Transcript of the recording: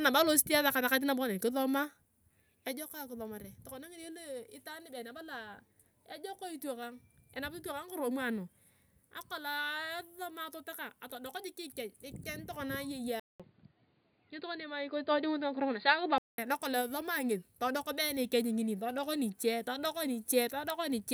naboalosit asakasakat kaneni kisoma. Ejok akisomare tokona ngidee lu itaan nibeen abalaa ejok itikang enapit itokang ngakoromwa nu nakolog kesisomaa ayong totokana, atodok jik ikeny nikeny tokona ayei ayong. Nyo tokona idodiunit ngakira nguna si, akisomare nakalong esomoa ngesi, todok been ikieny ngini todok niche